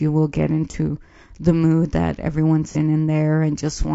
you will get into the mood that everyone's in in there and just want